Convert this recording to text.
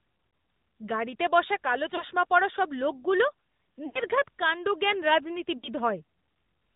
গাড়িতে বসা কালো চশমা পরা সব লোকগুলো নির্ঘাৎ কাণ্ডজ্ঞান রাজনীতিবিদ হয়!